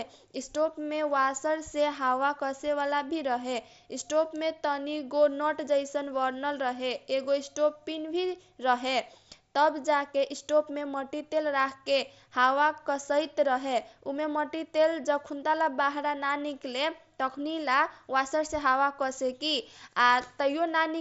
स्टोभ मे washer से हावा कसेवाला भी रहैत रहे। स्टोभ मे तनीगो नुट जैसन बर्नल रहे। एगो स्टोभ पिन भी रहे तब जाके स्टोभमे मटितेल रखके हावा कसैत रहे। उ मे मटितेल जखुन तला बहरा न निकले तखुनीला वासर से हावा कसे की। आ तैयो न